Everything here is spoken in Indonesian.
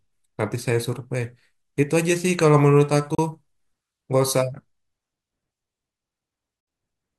nanti saya survei. Itu aja sih kalau menurut aku, nggak usah.